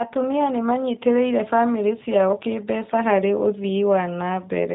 Atumia nĩmanyitĩrĩie bamĩri ciao kĩmbeca harĩ ũthii wa nambere